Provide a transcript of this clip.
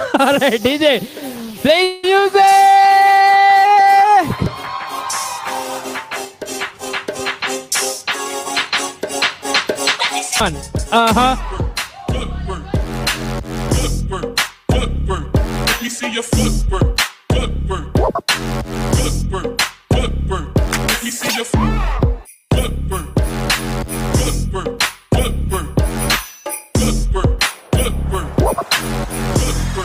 All right, DJ, play music. Uh huh. Let me see your footwork. Footwork. Footwork. Let me see your footwork. Footwork. Footwork. Footwork. Footwork. Footwork.